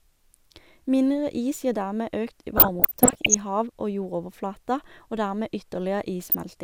Mindre is gir dermed økt varmeopptak i hav- og jordoverflata, og dermed ytterligere issmelting.